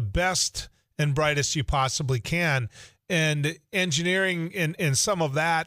best and brightest you possibly can, and engineering and and some of that.